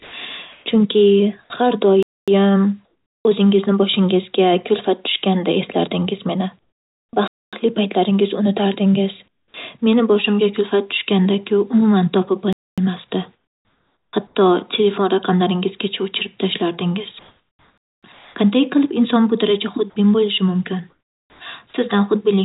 Chunki har doim o'zingizni boshingizga kulfat tushganida eslardingiz meni. Baxtli paytlaringiz unutardingiz. Meni boshimga kulfat tushgandaku umuman topib bo'lmasdi. Hatto telefon raqamlaringizgacha o'chirib tashlardingiz. Qanday qilib inson bu daraja xudbin bo'lishi mumkin. Sizdan xudbinlikni